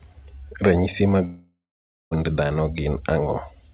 Ranyisi mag gund dhano gin ang'o?